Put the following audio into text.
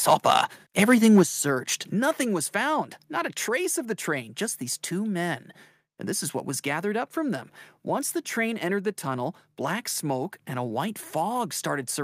grasshopper. Everything was searched, nothing was found, not a trace of the train, just these two men. And this is what was gathered up from them. Once the train entered the tunnel, black smoke and a white fog started